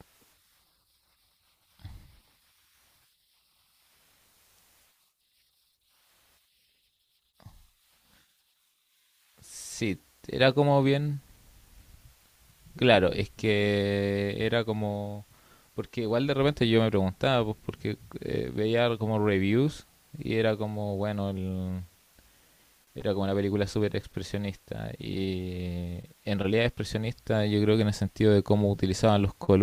sí, era como bien. Claro, es que era como. Porque igual de repente yo me preguntaba, pues porque eh, veía como reviews y era como, bueno, el Era como una película súper expresionista. Y en realidad expresionista yo creo que en el sentido de cómo utilizaban los colores,